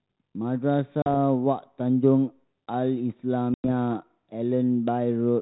Madrasah Wak Tanjong Al Islamiah Allenby Road